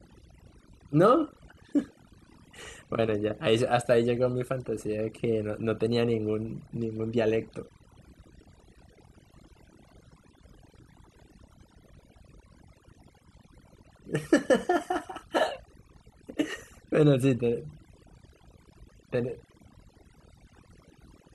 ¿No? Bueno, ya, ahí, hasta ahí llegó mi fantasía de que no, no tenía ningún, ningún dialecto. Bueno, sí, te- te-